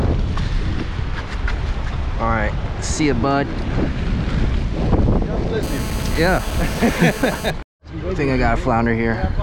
All right, see you, bud. Yeah. I think I got a flounder here.